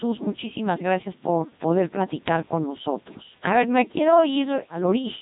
muchísimas gracias por poder platicar con nosotros. A ver, me quiero ir al origen,